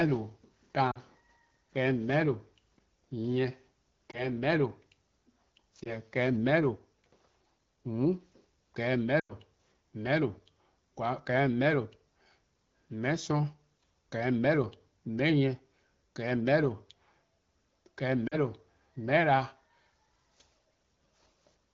:meheh'lo: taan, :kehehn' :meheh'lo: nyieh, :kehehn' :meheh'lo: :mm', :kehehn' :meheh'lo: :meheh'lo:, :a 'ble :kehehn' :meheh'lo: :meheh' 'sorn,, :kehehn' :meheh'lo: :meheh' nyieh, :kehehn' :meheh' 'sorn, :kehehn' :meheh' 'sorn